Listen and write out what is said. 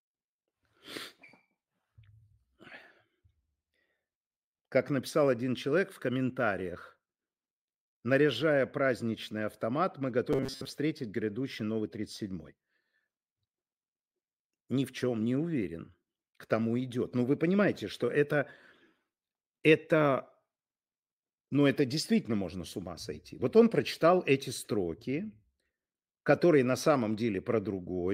Как написал один человек в комментариях, наряжая праздничный автомат, мы готовимся встретить грядущий новый 37-й. Ни в чем не уверен. К тому идет. Но ну, вы понимаете, что это, это но это действительно можно с ума сойти. Вот он прочитал эти строки, которые на самом деле про другое,